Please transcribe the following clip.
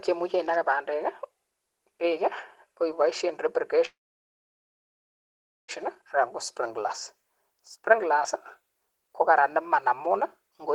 cheumichii inageee pandeeek peeek KO Chang neaaaaaa imuchi ibaisheeen (drop irrigation anan KO sprinkler irrigation) (lakini) ngoeeet pandeeek